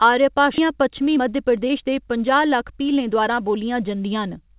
आर्य भाशां जेह्‌‌ड़ियां पच्छमी मध्य प्रदेश दे पंजाह्‌ लक्ख भीलें द्वारा बोल्लियां जंदियां न।